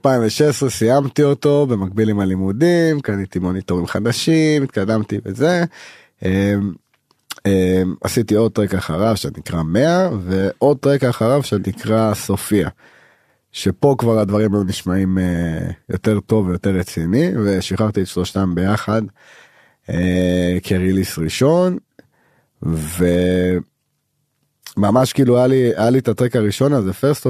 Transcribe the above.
2016 סיימתי אותו במקביל עם הלימודים, קניתי מוניטורים חדשים, התקדמתי וזה. אמ, אמ, עשיתי עוד טרק אחריו שנקרא 100 ועוד טרק אחריו שנקרא סופיה. שפה כבר הדברים היו נשמעים אה, יותר טוב ויותר רציני ושחררתי את שלושתם ביחד אה, כריליס ראשון. ו... ממש כאילו היה לי היה לי את הטרק הראשון הזה first